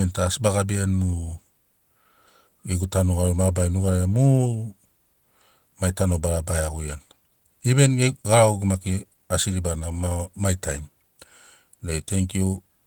ta asi be gabiani mu gegu tanu garori mabarari mu mai tanobara ba iaguiani even ge garagogu maki asi ribana mu mai taim mai nai tenkiu